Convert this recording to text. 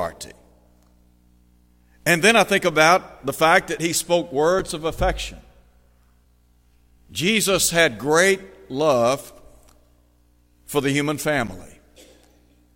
authority. And then I think about the fact that he spoke words of affection. Jesus had great love for the human family.